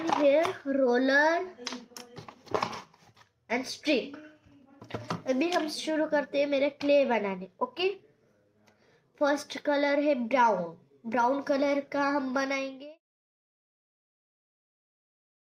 hair roller and string अभी हम शुरू करते हैं मेरे क्ले बनाने ओके फर्स्ट कलर है ब्राउन ब्राउन कलर का हम बनाएंगे मंकी मंकी दिख रहा है सबको अभी